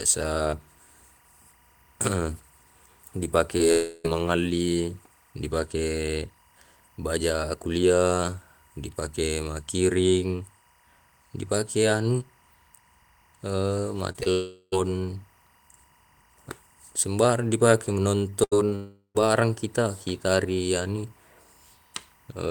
biasa dipake mangalli, dipake baja kuliah, dipake makkiring, dipake anu eh mattelpon, sembarang dipake menonton, sembarang kita kita ri anu